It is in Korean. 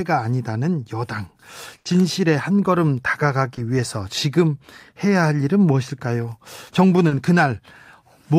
때가 아니다는 여당. 진실에 한 걸음 다가가기 위해서 지금 해야 할 일은 무엇일까요? 정부는 그날